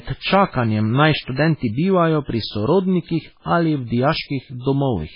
Med čakanjem naj študenti bivajo pri sorodnikih ali v dijaških domovih.